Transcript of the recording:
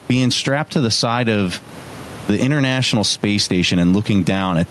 being strapped to the side of the International Space Station and looking down at